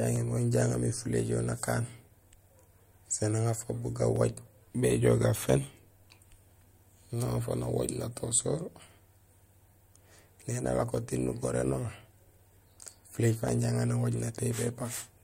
Jicaŋéén wanja aŋamé fuléjool nakaan, sén aŋa fo bu gawaaj béjoow bu gaféén, sin aŋa fo nawaaj min natosoor; néni alako tiin nugorénol, fulééj fa inja aŋa nawaaj natééy bépak.